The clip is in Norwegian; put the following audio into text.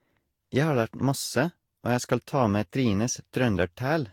Jeg har lært masse, og jeg skal ta med Trines "trøndertæl"